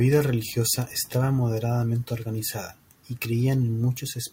vida religiosa estaba moderadamente organizada, y creían en muchos